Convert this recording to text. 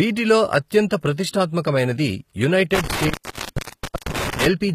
వీటిలో అత్యంత ప్రతిష్టాత్మకమైనది యునైటెడ్